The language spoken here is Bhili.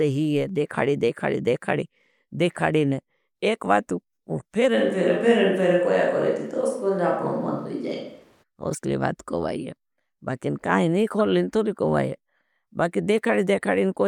देखाड़े देखाड़े कोये, तो आपनों